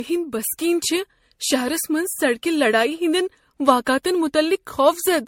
ہنٛدۍ بسکین چھ شہرس منٛز سڑکہِ لڈایہِ ہندین واقعاتن متعلق خوفزدٕ